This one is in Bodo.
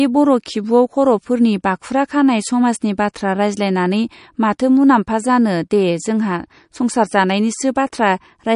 बर' खिबुआव खर'फोरनि बाखुराखानाय समाजनि बाथ्रा रायज्लायनानै माथो मुनामफा जानो दे जोंहा संसार जानायनिसो बाथ्रा